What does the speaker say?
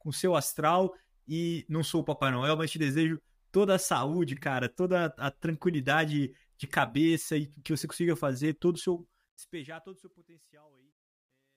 com o seu astral. E não sou o Papai Noel, mas te desejo toda a saúde, cara, toda a tranquilidade de cabeça e que você consiga fazer todo o seu despejar todo o seu potencial aí é,